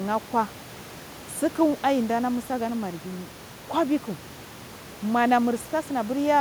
hyakwa siku aida nutsagani margi mai kobikuk manamur tsabini aburya